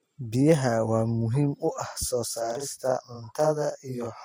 Biyaha waa muhiim u ah soo saarista cuntada iyo